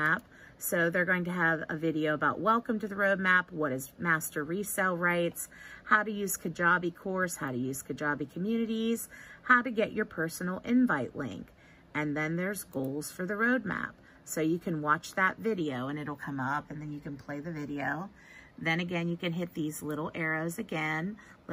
So they're going to have a video about welcome to the roadmap, what is master resale rights, how to use Kajabi course, how to use Kajabi communities, how to get your personal invite link. And then there's goals for the roadmap. So you can watch that video and it'll come up and then you can play the video. Then again, you can hit these little arrows again.